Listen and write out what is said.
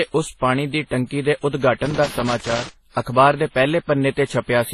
ਉਸ ਪਾਣੀ ਦੀ ਟੰਕੀ ਦੇ ਉਦਘਾਟਨ ਦਾ ਸਮਾਚਾਰ ਅਖ਼ਬਾਰ ਦੇ ਪਹਿਲੇ ਪੰਨੇ ਤੇ ਛਪਿਆ ਸੀ।